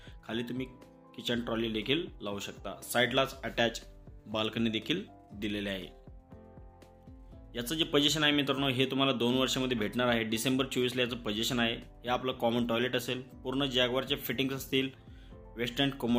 खाली तुम्ही kitchen trolley देखील लावू शकता साईडलाच अटॅच बाल्कनी देखील दिलेले आहे याचं जे पजेशन आहे मित्रांनो हे तुम्हाला दोन वर्षामध्ये भेटणार आहे डिसेंबर चोवीसला याचं पजेशन आहे हे आपलं कॉमन टॉयलेट असेल पूर्ण जॅगवरचे फिटिंग्स असतील वेस्टर्न कोमोट